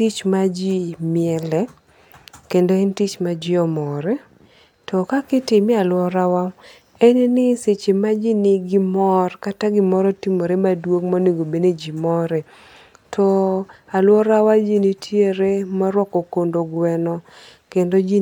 tich ma ji miele. Kendo en tich ma ji omor. To kaka itime e aluora wa en ni seche ma ji nigi mor kata gimoro timore maduong' monego bed ni ji more. To aluora wa ji nitiere moruako kondo gweno kendo ji